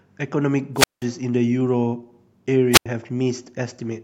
economic gauges in the euro area have missed estimates